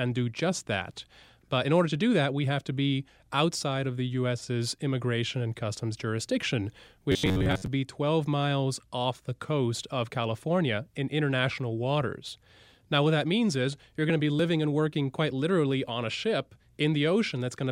and do just that. But in order to do that, we have to be outside of the US's immigration and customs jurisdiction, which means we have to be 12 miles off the coast of California in international waters. Now, what that means is you're going to be living and working quite literally on a ship in the ocean that's going to